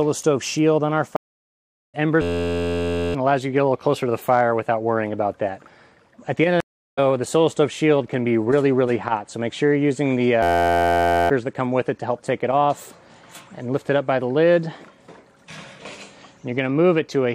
stove shield on our fire embers and allows you to get a little closer to the fire without worrying about that. At the end of though, the Solo Stove Shield can be really, really hot. So make sure you're using the uh, pokers that come with it to help take it off and lift it up by the lid. And you're gonna move it to a